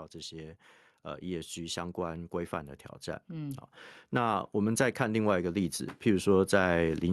这些呃 ESG 相关规范的挑战。嗯，好，那我们再看另外一个例子，譬如说在零售